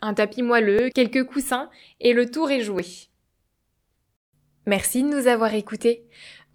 un tapis moelleux, quelques coussins, et le tour est joué. Merci de nous avoir écoutés.